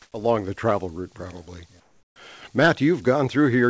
along the travel route, probably. Yeah. Matt, you've gone through here.